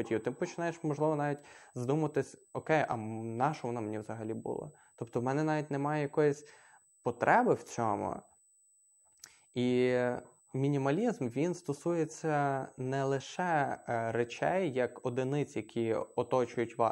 хотів, ти починаєш, можливо, навіть задуматись, окей, а на що вона мені взагалі було? Тобто в мене навіть немає якоїсь потреби в цьому. І мінімалізм він стосується не лише е, речей як одиниць, які оточують